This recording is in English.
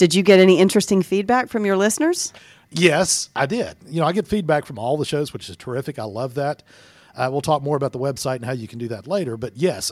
did you get any interesting feedback from your listeners? Yes, I did. You know, I get feedback from all the shows, which is terrific. I love that. Uh, we'll talk more about the website and how you can do that later. But yes,